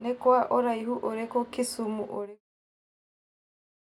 Nĩ Kwa ũraihu ũrikũ Kisumu ũrĩ kuma Nakuru